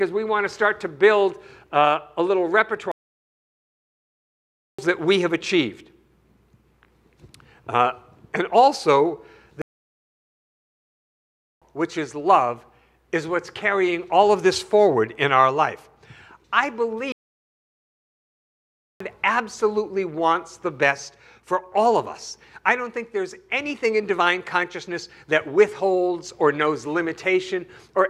Because we want to start to build uh, a little repertoire, that we have achieved. Uh, and also, which is love, is what's carrying all of this forward in our life. I believe, absolutely wants the best for all of us. I don't think there's anything in divine consciousness that withholds or knows limitation or